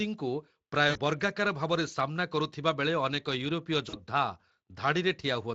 ପ୍ରାୟ ବର୍ଗାକାର ଭାବରେ ସାମ୍ନା କରୁଥିବାବେଳେ ଅନେକ ୟୁରୋପୀୟ ଯୋଦ୍ଧା ଧାଡ଼ିରେ ଠିଆ